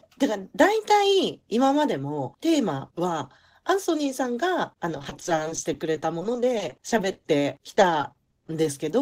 だから大体今までもテーマは、アンソニーさんがあの発案してくれたもので喋ってきたんですけ